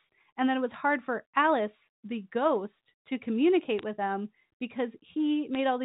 And then it was hard for Alice, the ghost, to communicate with them because he made all